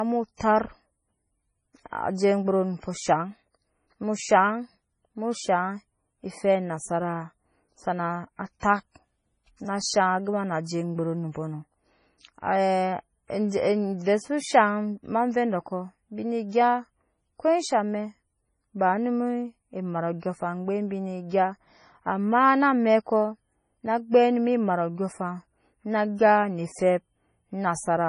mu tar ajei gbumrunumps shaŋ muzhaŋ mushaŋ efep nasara zanaatak azhaŋ gema na ajei gburunumpɔ nɔ ovɛ so shaŋ ma vɛɛ dɔkɔ bine gya je kesha amɛk ba onume emat andyɔɔŋ afan gbem b ne gya amma na amɛkɔ na gbɛm onum mat ondyɔɔŋafan na gya ne gbɛp be ne gya amma na amɛkɔ na gbɛp be ne gya amma na amɛkɔ na gbɛp onum mat onydɔɔŋafan na gya ne efep nasara